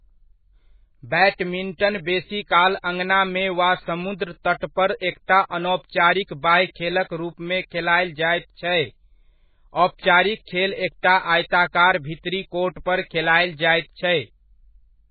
Badminton बेसीकाल अँगनामे वा समुद्र तट पर एकटा अनौपचारिक बाह्य खेलक रूपमे खेलायल जायत छै, औपचारिक खेल एकटा आयताकार भीतरी कोर्ट पर खेलायल जाइत छै।